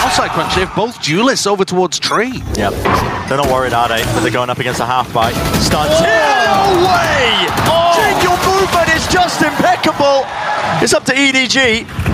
Southside crunch. They have both duelists over towards Tree. Yep. They're not worried, are they? But they're going up against a half Stuns. Oh! No way! Oh! Jinggg, your movement is just impeccable. It's up to EDG